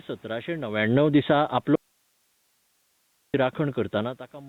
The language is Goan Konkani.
सतराशें णव्याण्णव दिसा आपलो राखण करतना ताका